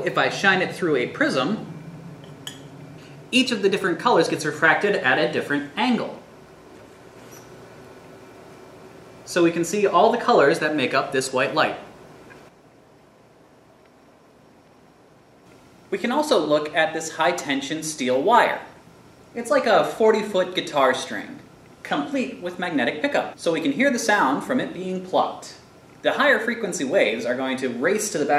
if I shine it through a prism, each of the different colors gets refracted at a different angle so we can see all the colors that make up this white light. We can also look at this high tension steel wire. It's like a 40 foot guitar string, complete with magnetic pickup, so we can hear the sound from it being plucked. The higher frequency waves are going to race to the back